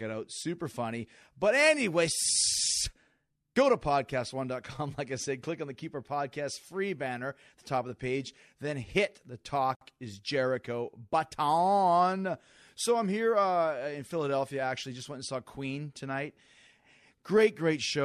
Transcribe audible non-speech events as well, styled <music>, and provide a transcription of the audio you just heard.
it out. Super funny. But anyway, Go to podcast1.com <laughs> Like I said, click on the Keeper Podcast free banner at the top of the page, then hit the Talk is Jericho button. So I'm here uh, in Philadelphia, actually. Just went and saw Queen tonight. Great, great